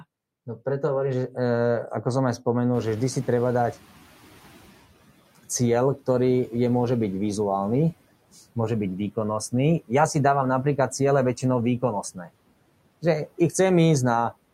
No preto hovorím, že e, ako som aj spomenul, že vždy si treba dať cieľ, ktorý je, môže byť vizuálny, môže byť výkonnostný. Ja si dávam napríklad ciele väčšinou výkonnostné. Že ich chcem ísť na,